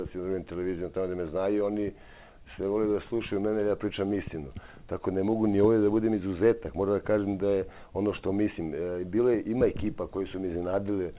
i na drugim tamo da me znaju, oni sve vole da slušaju mene, ja pričam istinu. Tako ne mogu ni ovdje da budem izuzetak. Moram da kažem da je ono što mislim. E, ima ekipa koji su mi iznenadili,